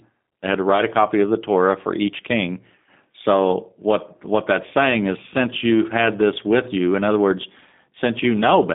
they had to write a copy of the Torah for each king. So what what that's saying is since you've had this with you, in other words, since you know